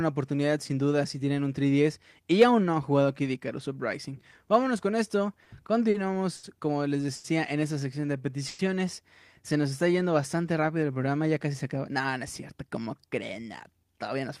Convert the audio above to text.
una oportunidad sin duda si tienen un 3DS y aún no han jugado Kid Icarus Uprising. Vámonos con esto, continuamos como les decía en esa sección de peticiones. Se nos está yendo bastante rápido el programa, ya casi se acaba. No, no es cierto, como creen, ah, todavía nos